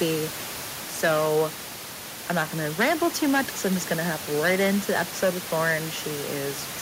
be? So, I'm not going to ramble too much because I'm just going to hop right into the episode with Lauren. She is